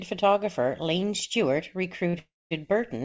photographer Lane Stewart recruited Berton,